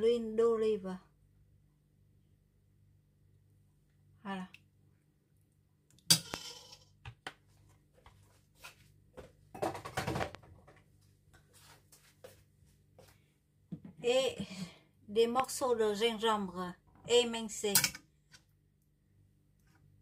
l'huile d'olive. Voilà. Et des morceaux de gingembre émincés.